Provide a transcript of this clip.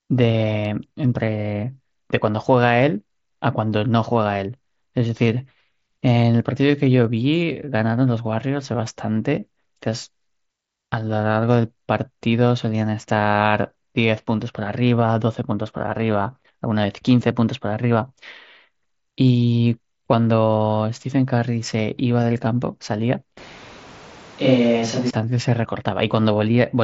de, entre, de cuando juega él a cuando no juega él. Es decir, en el partido que yo vi, ganaron los Warriors bastante. A lo largo del partido solían estar 10 puntos por arriba, 12 puntos por arriba, alguna vez 15 puntos por arriba. Y cuando Stephen Curry se iba del campo, salía, eh, esa distancia se recortaba. Y cuando volía-